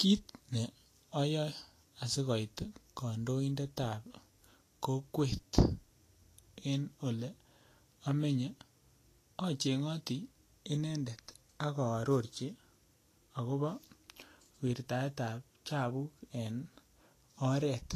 Kit ne oyoe asi koit ii kondoindetab kokwet en ole imenye ochengoti inendet ak oororji akobo wirtaetab chabuk en oret